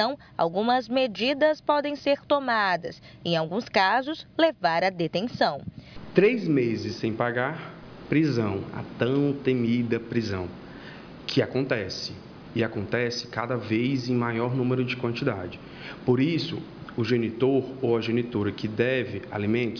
algumas medidas podem ser tomadas, em alguns casos, levar à detenção. Três meses sem pagar prisão, a tão temida prisão, que acontece e acontece cada vez em maior número de quantidade. Por isso, o genitor ou a genitora que deve alimentos,